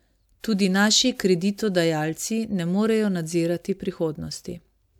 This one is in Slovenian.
Tudi naši kreditodajalci ne morejo nadzirati prihodnosti.